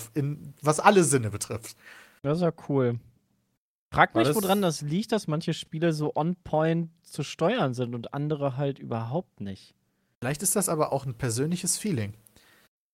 in, was alle Sinne betrifft. Das ist ja cool. Frag mich, das woran das liegt, dass manche Spiele so on point zu steuern sind und andere halt überhaupt nicht. Vielleicht ist das aber auch ein persönliches Feeling.